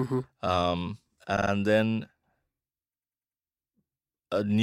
Mm-hmm. Um, and then a